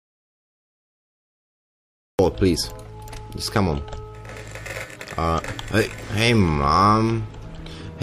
Ball, please. Just come on. Uh, hey, hey mom.